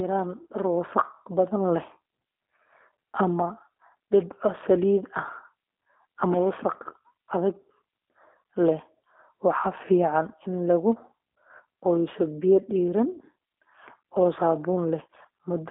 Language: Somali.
jiraan dhar wasakh badan leh ama leh dhibco saliid ah ama wasakh adag, waxaa fiican in lagu qoyso biyo diirran oo saabuun leh muddo